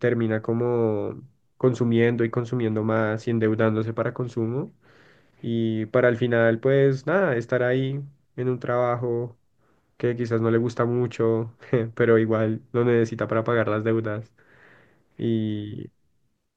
termina como consumiendo y consumiendo más y endeudándose para consumo y para al final, pues nada, estar ahí en un trabajo que quizás no le gusta mucho, pero igual lo necesita para pagar las deudas y,